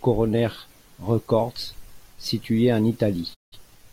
Coroner Records, situé en Italie.